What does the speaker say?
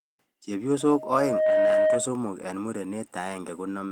Chepyosok aeng anan somok eng murenet aenge koname